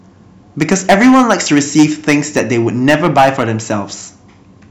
because everyone likes to receive things that they would never buy for themselves